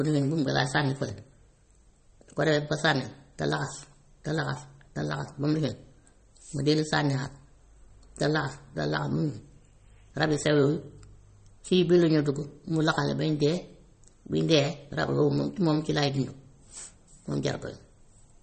demee buum bi lay sànni fële, su ko defee bu ko sànnee te laxas, te laxas, te laxas ba mu xéeg mu jëli sànniaat, te laxas, te laxas mu rab yu sew yooyu si biir lañuy dugg mu laxas leen ba ñu dee, bu ñu deeyee rab woowu moom moom ci lay dund moom jargoñ.